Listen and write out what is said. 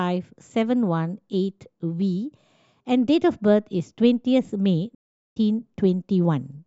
five seven one eight V and date of birth is twenteith May nineteen twenty one